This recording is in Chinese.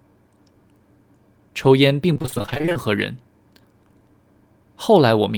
抽烟并不损害任何人。后来我